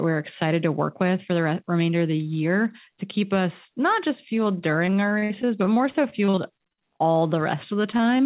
we're excited to work with for the re- remainder of the year to keep us not just fueled during our races, but more so fueled all the rest of the time.